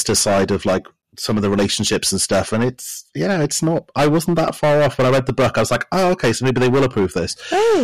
side of like some of the relationships and stuff and it's you know it's not i wasn't that far off when i read the book i was like oh okay so maybe they will approve this oh.